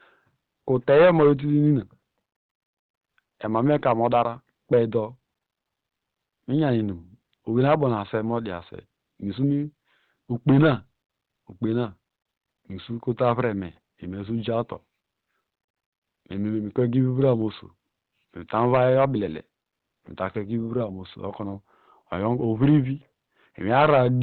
kuteyo maa oyitul inina emamekamodara kpeido minyamuinun oweynu abo naswey nu modiaswey ukpena. ukpena mesukota avreme enusujawto mekweke ivivura mo oso metamuvay oblele meta kweke ivivura mu oso okunu ovurivi inwi ararar